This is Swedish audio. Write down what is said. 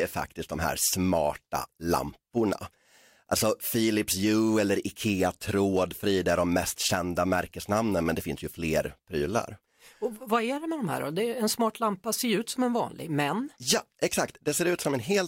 är faktiskt de här smarta lamporna. Alltså Philips Hue eller Ikea Trådfri, det är de mest kända märkesnamnen men det finns ju fler prylar. Och vad är det med de här då? Det är en smart lampa ser ju ut som en vanlig, men? Ja, exakt. Det ser ut som en helt